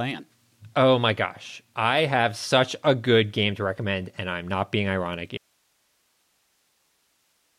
playing? Oh my gosh, I have such a good game to recommend, and I'm not being ironic. It